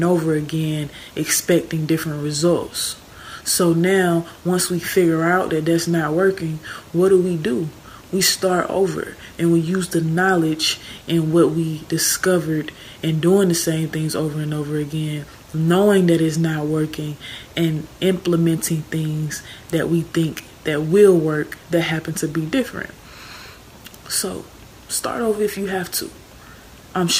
over again, expecting different results. So now, once we figure out that that's not working, what do we do? We start over and we use the knowledge and what we discovered and doing the same things over and over again, knowing that it's not working and implementing things that we think that will work that happen to be different. So start over if you have to. I'm sure